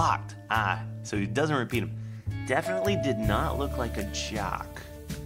locked. Ah, so he doesn't repeat him. Definitely did not look like a jock.